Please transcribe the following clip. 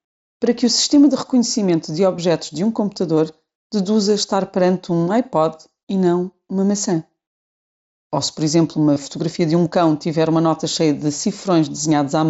para que o sistema de reconhecimento de objetos de um computador deduza estar perante um iPod e não uma maçã. Ou se, por exemplo, uma fotografia de um cão tiver uma nota cheia de cifrões desenhados à